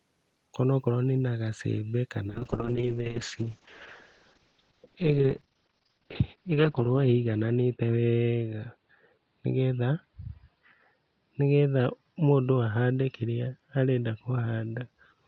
onokorwo nĩ na gacembe, kana akorwo nĩ theci, ĩgakorwo ĩigananĩte wega, nĩgetha nĩgetha mũndũ ahande kĩrĩa arenda kũhanda.